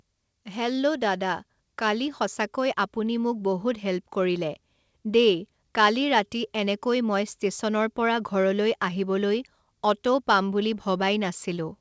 hello দাদা কালি সঁচাকৈ আপুনি মোক বহুত হেল্প কৰিলে দেই কালি ৰাতি এনেকৈ মই ষ্টেচনৰ পৰা ঘৰলৈ আহিবলৈ অ'টো পাম বুলি ভবাই নাছিলোঁ